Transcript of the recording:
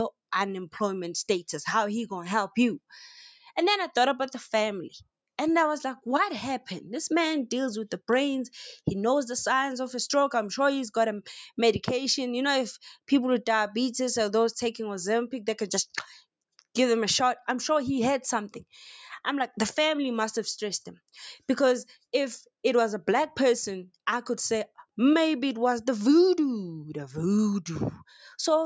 unemployment status. How he gonna help you? And then I thought about the family. And I was like, what happened? This man deals with the brains. He knows the signs of a stroke. I'm sure he's got a medication. You know, if people with diabetes or those taking Ozempic, they can just give them a shot. I'm sure he had something. I'm like, the family must have stressed him. Because if it was a black person, I could say, maybe it was the voodoo, the voodoo. So